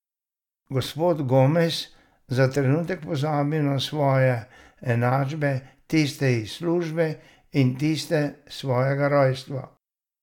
Gospod Gomez za trenutek pozabi na svoje enačbe, tiste iz službe in tiste svojega rojstva.